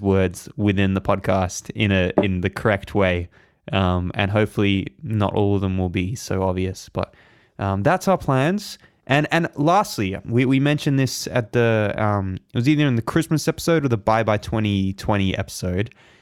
words within the podcast in a in the correct way, um, and hopefully not all of them will be so obvious. But um, that's our plans. And and lastly, we, we mentioned this at the um, it was either in the Christmas episode or the Bye Bye 2020 episode.